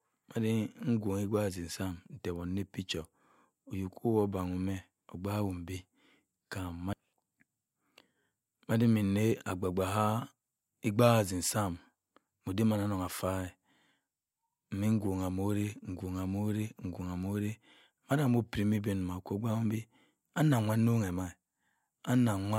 oyok wanne ogbaak 'm beh mi ngo ha-mo-re mgoha mo-re mma mku pera mbi gkwu ma okwu ogbaak kem bhe anna nwo nsogher ma anna nwa